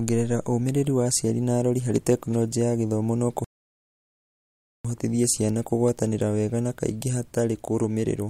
Kuongerera ũmĩrĩru wa aciari na arori harĩ Tekinoronjĩ ya Gĩthomo no kũhotithia ciana kũgũatanĩra wega na kaingĩ hatarĩ kũrũmĩrĩrwo.